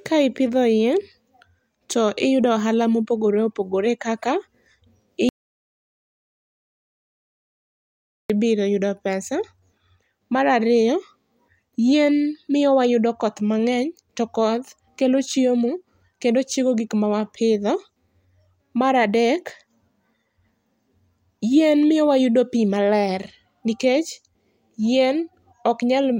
Ka ipidho yien to iyudo ohala ma opogore opogore kaka ibiro yudo pesa. mar ariyo, yien miyo wayudo koth mang'eny to koth kelo chiemo, kendo chiego gik ma wapidho. Mar adek, yien miyo wayudo pi maler nikech yien ok nya